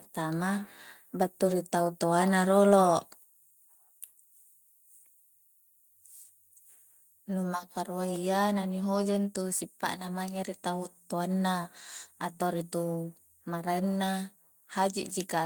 pertama battu ri tau toa na rolo nu maka ruayya na ni hoja intu sipa'na mange ri tau toanna atau ri tu maraeng na haji ji ka